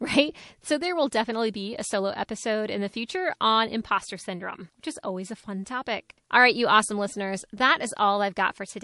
right? So there will definitely be a solo episode in the future on imposter syndrome, which is always a fun topic. All right, you awesome listeners, that is all I've got for